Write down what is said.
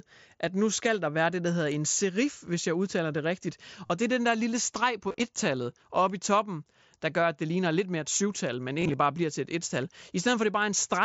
at nu skal der være det, der hedder en serif, hvis jeg udtaler det rigtigt. Og det er den der lille streg på et-tallet oppe i toppen, der gør, at det ligner lidt mere et syvtal, men egentlig bare bliver til et et-tal. I stedet for, det er bare en streg,